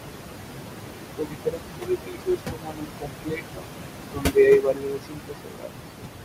Los diferentes edificios forman un complejo donde hay varios recintos sagrados.